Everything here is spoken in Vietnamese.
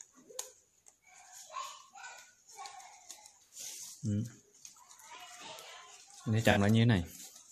để trồng lại như thế này